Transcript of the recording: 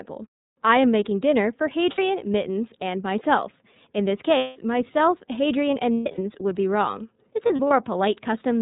I am making dinner for Hadrian, Mittens, and myself. In this case, myself, Hadrian, and Mittens would be wrong. This is more a polite custom